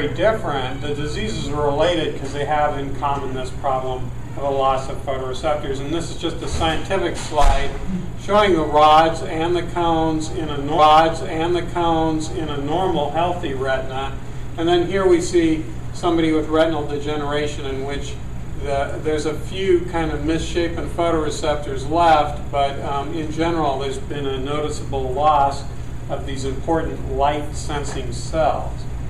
different, the diseases are related because they have in common this problem of a loss of photoreceptors. And this is just a scientific slide showing the rods and the cones in a normal, healthy retina. And then here we see somebody with retinal degeneration in which the, there's a few kind of misshapen photoreceptors left, but um, in general, there's been a noticeable loss of these important light sensing cells.